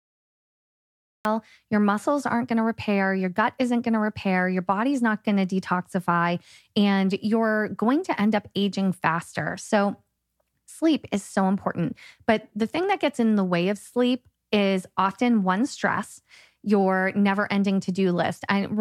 well, your muscles aren't going to repair, your gut isn't going to repair, your body's not going to detoxify, and you're going to end up aging faster. So sleep is so important. But the thing that gets in the way of sleep is often one stress your never ending to do list. And